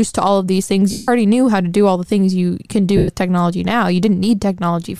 to all of these things, already knew how to do all the things you can do with technology now. You didn't need technology